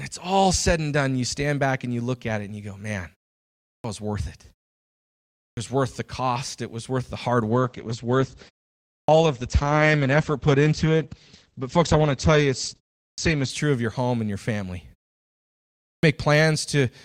it's all said and done, you stand back and you look at it and you go, man, was worth it. was worth the cost. It was worth the hard work. It was worth all of the time and effort put into it. But, folks, I want to tell you it's same is true of your home and your family. You make plans to